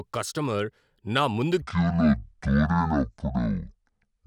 customer నా ముందు క్యూలో దూరినప్పుడు